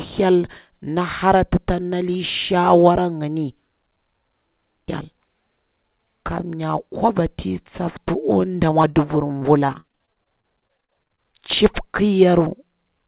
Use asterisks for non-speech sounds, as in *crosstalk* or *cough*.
hyel na hara tita ni shawara ngini *hesitation* kamnya kwaba ti tsapta akwa nɗa mwadubur bula chip ƙiyaru